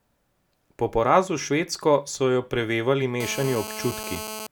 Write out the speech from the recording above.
Po porazu s Švedsko so jo prevevali mešani občutki.